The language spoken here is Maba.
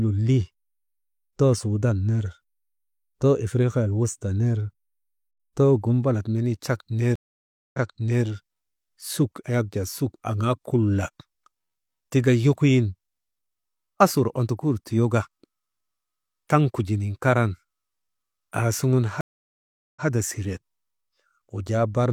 lolii, too suudan ner, afririikiyal wusta ner, too dun balat menii cat ner suk yak jaa suk aŋaa kulak, tika yokoyin, asur ondokur tuyoka taŋ kujinin karan aasuŋun hada siren wujaa barnu